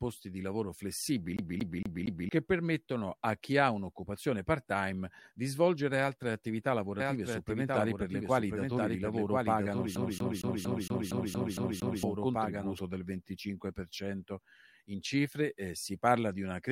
posti di lavoro flessibili che permettono a chi ha un'occupazione part-time di svolgere altre attività lavorative supplementari per le quali i datori di lavoro pagano solo un contributo del 25%. In cifre eh, si parla di una